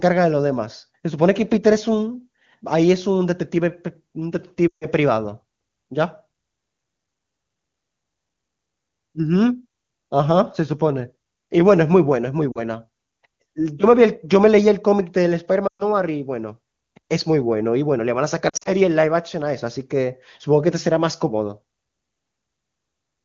encarga de los demás. Se supone que Peter es un, ahí es un detective, pe- un detective privado. ¿Ya? Ujú. Ajá, se supone. Y bueno, es muy bueno, es muy buena. Yo me vi el- yo me leí el cómic del Spider-Man Noir y bueno, es muy bueno. Y bueno, le van a sacar serie en live action a eso, así que supongo que te será más cómodo.